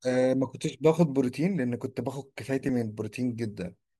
آه ما كنتش باخد بروتين لان كنت باخد كفايتي من البروتين جدا